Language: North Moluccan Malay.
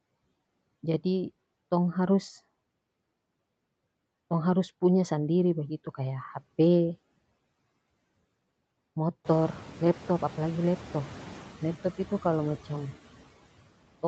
jadi tong harus tong harus punya sandiri bagitu kaya hp motor leptop apalagi leptop leptop itu kalo macam